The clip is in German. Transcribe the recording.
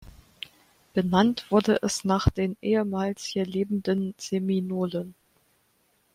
Benannt wurde es nach den ehemals hier lebenden Seminolen.